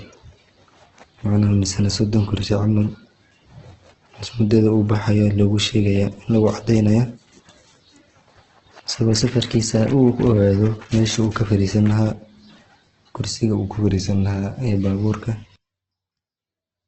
wana mise sodon kursi camal, mudada uu baxayo aya luguu shegaya lugu cadeynaya asago safarkiisa u aado meshu kafariisan laha, kursigu kufariisan laha ee baburka